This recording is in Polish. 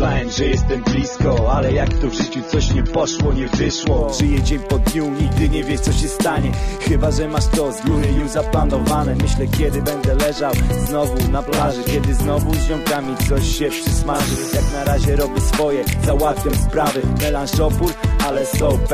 myślałem, że jestem blisko Ale jak to w życiu coś nie poszło, nie wyszło Żyję dzień po dniu, nigdy nie wiesz co się stanie Chyba, że masz to z góry już zaplanowane Myślę, kiedy będę leżał znowu na plaży Kiedy znowu z ziomkami coś się przysmaży Jak na razie robię swoje, załatwiam sprawy Melanż opór, ale są